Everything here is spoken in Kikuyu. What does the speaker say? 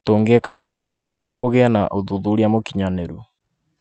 Tũngĩka kũgĩe na ũthuthuria mũkinyanĩru?